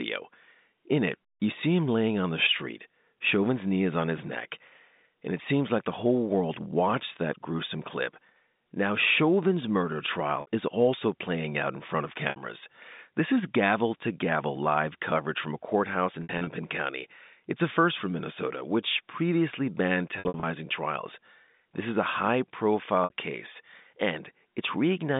video. In it, you see him laying on the street. Chauvin's knee is on his neck. And it seems like the whole world watched that gruesome clip. Now, Chauvin's murder trial is also playing out in front of cameras. This is gavel to gavel live coverage from a courthouse in Hennepin County. It's a first for Minnesota, which previously banned televising trials. This is a high profile case, and it's reigniting